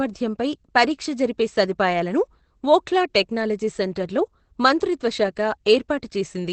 సామర్థ్యంపై పరీక్ష జరిపే సదుపాయాలను ఒఖ్లా టెక్నాలజీ సెంటర్ లో మంత్రిత్వ శాఖ ఏర్పాటు చేసింది.